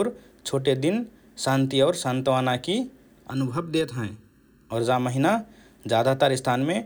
और छोटे दिन शान्ति और सान्त्वनाकि अनुभव देत हएँ और जा महिना जाधातर स्थानमे